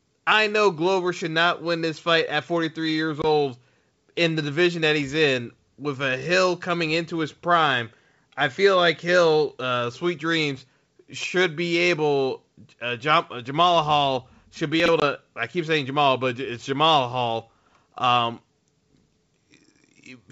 I know Glover should not win this fight at 43 years old in the division that he's in with a Hill coming into his prime. I feel like Hill, uh, Sweet Dreams, should be able, uh, Jam- uh, Jamal Hall should be able to. I keep saying Jamal, but it's Jamal Hall um,